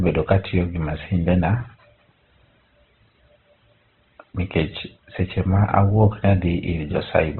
katiyo gi masinde na, nikech seche ma awuok nadhi ir jo cyber,